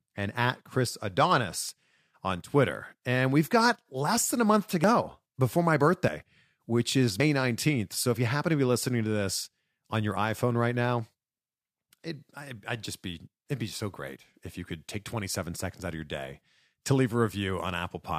and at Chris Adonis on Twitter. And we've got less than a month to go before my birthday, which is May 19th. So if you happen to be listening to this on your iPhone right now, it, I, would just be, it'd be so great if you could take 27 seconds out of your day to leave a review on Apple